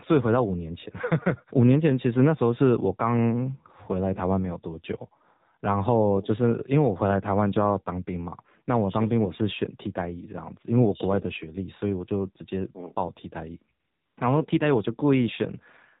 所以回到五年前，五年前其实那时候是我刚回来台湾没有多久，然后就是因为我回来台湾就要当兵嘛，那我当兵我是选替代役这样子，因为我国外的学历，所以我就直接报替代役，然后替代役我就故意选